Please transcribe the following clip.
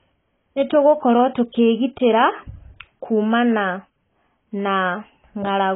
nĩtũgũkorwo tũkĩgitĩra kuumana na ng'aragu,